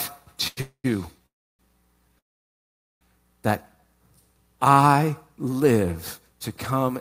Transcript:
too. That I live to come